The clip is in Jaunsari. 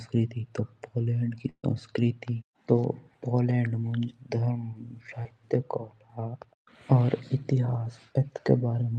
की संस्कृती तो पोलैंड मुँज धर्म साहित्ये कोला और इतिहास एतके बारे